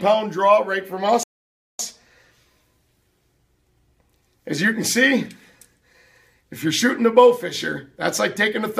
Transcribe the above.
draw right from us. As you can see, if you're shooting a bowfisher, that's like taking a